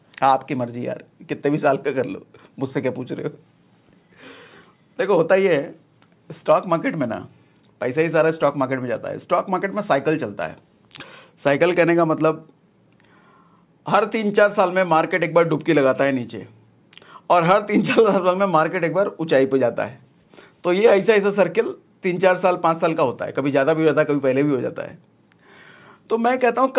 आपकी मर्जी यार कितने भी साल का कर लो मुझसे क्या पूछ रहे हो देखो होता ही है स्टॉक मार्केट में ना पैसा ही सारा स्टॉक मार्केट में जाता है स्टॉक मार्केट में साइकिल चलता है साइकिल कहने का मतलब हर तीन चार साल में मार्केट एक बार डुबकी लगाता है नीचे और हर तीन चार साल में मार्केट एक बार ऊंचाई पर जाता है तो ये ऐसा ऐसा सर्किल तीन चार साल पाँच साल का होता है कभी ज़्यादा भी हो जाता है कभी पहले भी हो जाता है तो मैं कहता हूँ